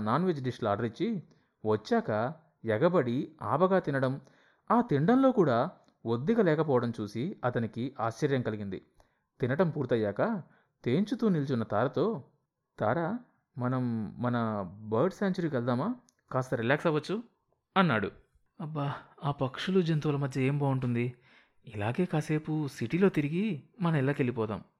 non veg డిష్లు order ఇచ్చి వచ్చాక ఎగబడి ఆబగా తినడం ఆ తినడంలో కూడా ఒద్దిక లేకపోవడం చూసి అతనికి ఆశ్చర్యం కలిగింది తినటం పూర్తయ్యాక తేంచుతూ నిల్చున్న తారతో తార మనం మన బర్డ్ శాంచురీకి వెళ్దామా కాస్త రిలాక్స్ అవ్వచ్చు అన్నాడు అబ్బా ఆ పక్షులు జంతువుల మధ్య ఏం బాగుంటుంది ఇలాగే కాసేపు సిటీలో తిరిగి మన ఇళ్ళకెళ్ళిపోదాం